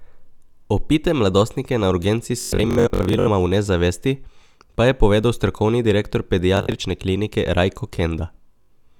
Opite mladostnike na urgenci sprejmejo praviloma v nezavesti, pa je povedal strokovni direktor pediatrične klinike Rajko Kenda.